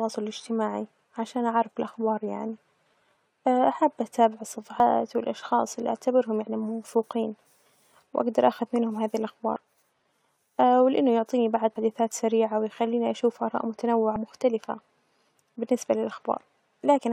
الإجتماعي، عشان أعرف الأخبار يعني أحب أتابع الصفحات والأشخاص اللي أعتبرهم يعني موثوقين، وأجدر آخد منهم هادي الأخبار ولأنه يعطيني بعد تحديثات سريعه ويخليني أشوف آراء متنوعة ومختلفة بالنسبة للأخبار، لكن